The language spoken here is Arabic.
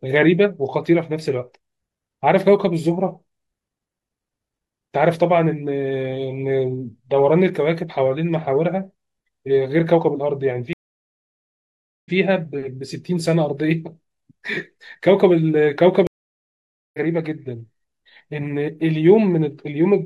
غريبه وخطيره في نفس الوقت عارف كوكب الزهره تعرف طبعا ان ان دوران الكواكب حوالين محاورها آه، غير كوكب الارض يعني في فيها ب 60 سنه ارضيه كوكب ال- كوكب غريبه جدا ان اليوم من اليوم